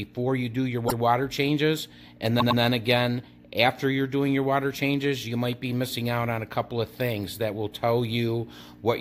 before you do your water changes, and then again after you're doing your water changes, you might be missing out on a couple of things that will tell you what